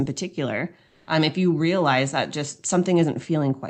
in particular. Um, if you realize that just something isn't feeling quite